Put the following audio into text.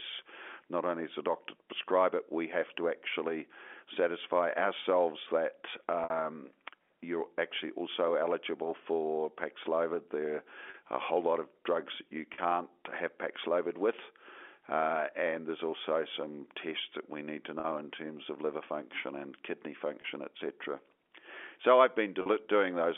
not only does the doctor prescribe it, we have to actually satisfy ourselves that. Um, you're actually also eligible for Paxlovid. There are a whole lot of drugs that you can't have Paxlovid with. Uh, and there's also some tests that we need to know in terms of liver function and kidney function, etc. So I've been doing those,